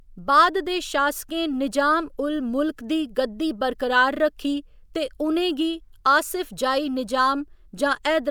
बाद दे शासकें निजाम उल मुलख दी गद्दी बरकरार रक्खी ते उ'नें गी आसिफ जाही निजाम जां